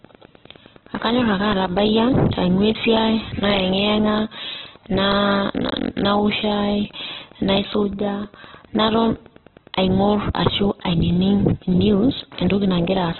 kanyorr ake atabai ang aingua esiai naengiyanga, naa naaok shai ,naisuja naton, aingorr ashu aining news entoki nangira asaa